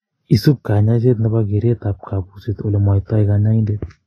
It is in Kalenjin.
Isup kanyaiset nebo keret ap kapuset olemwaitooi kanyaindet